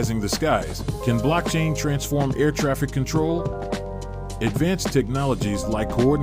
the skies. Can blockchain transform air traffic control? Advanced technologies like coordinated